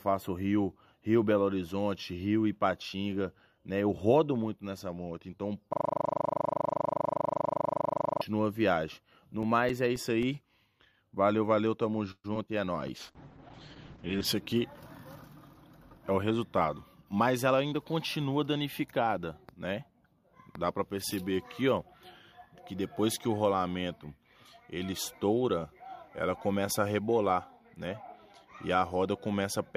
faço Rio, Rio Belo Horizonte, Rio Ipatinga, né? Eu rodo muito nessa moto, então para continua a viagem. No mais é isso aí. Valeu, valeu, tamo junto e é nós. Esse aqui é o resultado, mas ela ainda continua danificada, né? Dá para perceber aqui, ó, que depois que o rolamento ele estoura, ela começa a rebolar, né? e a roda começa a